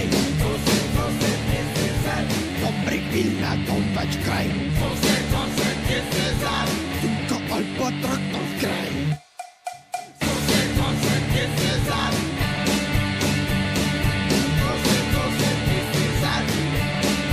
Koncert, koncert, jest Cezar Dobry chwil na tą kraj Koncert,